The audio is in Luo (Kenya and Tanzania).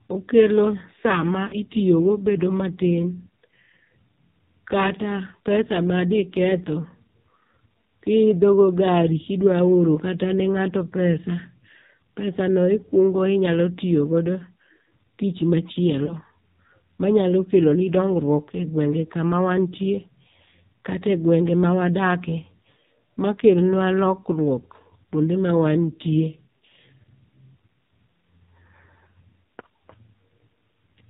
okelo sama itiyogo bedo matin, kata pesa ma di ketho kihithogo go gari ki dwa orone kata ne nga'to pesa, pesano ikuongo inyalo tiyogodo tich machielo manyalo keloni dong'ruok e gwenge' kama wantie kata e gwenge ma wadakie makelnwa lokruok kuonde ma wantie.